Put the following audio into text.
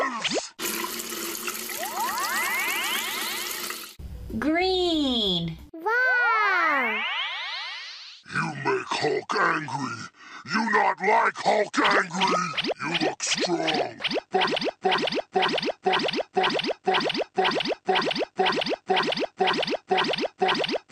is! Green! Wow! You make Hulk angry! You not like Hulk angry! You look strong, but